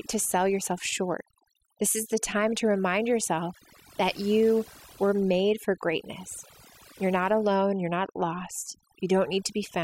to sell yourself short. This is the time to remind yourself that you were made for greatness. You're not alone, you're not lost, you don't need to be